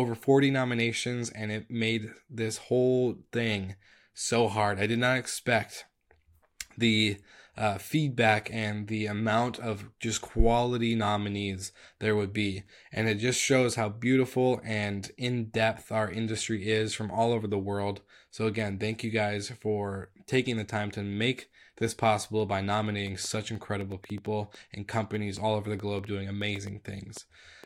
Over 40 nominations, and it made this whole thing so hard. I did not expect the uh, feedback and the amount of just quality nominees there would be. And it just shows how beautiful and in depth our industry is from all over the world. So, again, thank you guys for taking the time to make this possible by nominating such incredible people and companies all over the globe doing amazing things.